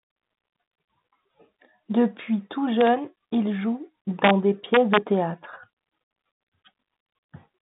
Depuis tout jeune, il joue dans des pièces de théâtre.